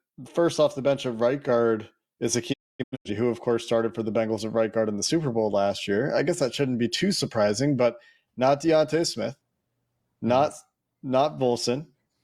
first off the bench of right guard is Hakeem Adeniji, who of course started for the Bengals at right guard in the Super Bowl last year. I guess that shouldn't be too surprising, but not D'Ante Smith, mm-hmm. not mm-hmm. not Volson,